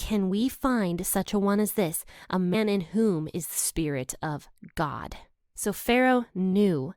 can we find such a one as this, a man in whom is the Spirit of God? So Pharaoh knew